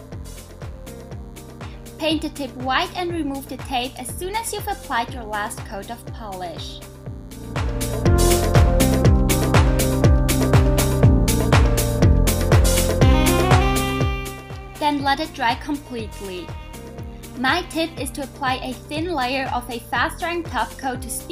Paint the tip white and remove the tape as soon as you've applied your last coat of polish. Then let it dry completely. My tip is to apply a thin layer of a fast drying top coat to speed